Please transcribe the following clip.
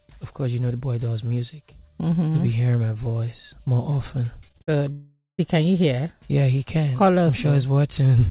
of course, you know the boy does music. Mm-hmm. You'll be hearing my voice more often. So can you hear? Yeah, he can. Call us. I'm sure he's watching